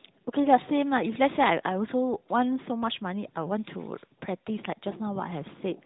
okay they're same lah if let's say I I also want so much money I want to practise like just now what I have said